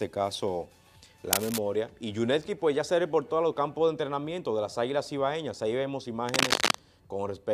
caso la memoria. Y Junetsky pues ya se reportó a los campos de entrenamiento de las Águilas Cibaeñas. Ahí vemos imágenes con